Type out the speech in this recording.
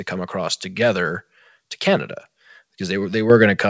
come across together to Canada because they were they were going to